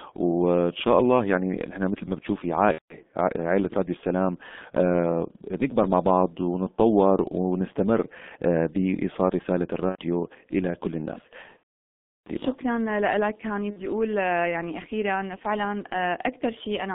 وان شاء الله يعني نحن مثل ما بتشوفي عائله عائله راديو السلام آه، نكبر مع بعض ونتطور ونستمر آه، بايصال رساله الراديو الى كل الناس ديما شكرا لك هاني اقول آه، يعني اخيرا فعلا اكثر شيء انا